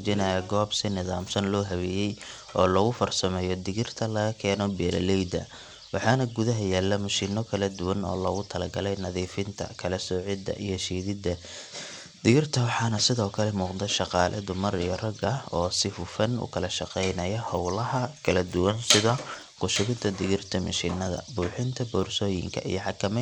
muujinayaa goob si nidaamsan loo habeeyay oo lagu farsameeyo digirta laga keeno beeraleyda waxaana gudaha yaalla mashiinno kala duwan oo loogu talagalay nadiifinta, kala soocidda iyo shiididda digirta waxaana sidoo kale muuqda shaqaale dumar iyo rag ah oo si hufan u kala shaqaynaya hawlaha kala duwan sida ku shubidda digirta mishiinnada, buuxinta boorsooyinka iyo xakamaynta